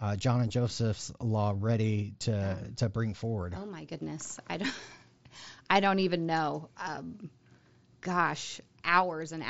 uh, John and Joseph's law ready to yeah. Oh. to bring forward? Oh my goodness, I don't, I don't even know. Um, gosh, hours and